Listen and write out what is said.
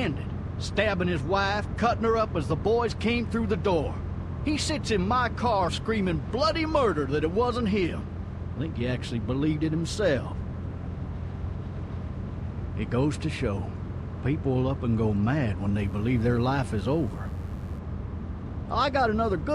stabbing his wife, cutting her up as the boys came through the door. He sits in my car screaming bloody murder that it wasn't him. I think he actually believed it himself. It goes to show, people will up and go mad when they believe their life is over. I got another good